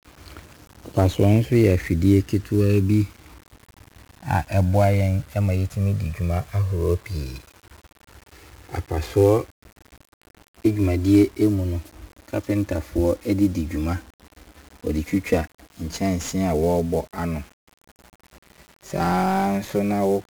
Apasoɔ nso yɛ afidie ketewa bi a ɛboa yɛn ma yɛtumi di dwuma ahoroɔ pii. Apasoɔ dwumadie mu no carpenterfoɔ de di dwuma. Wɔde twitwa nkyensee a wɔbɔ ano. Saa nso na wo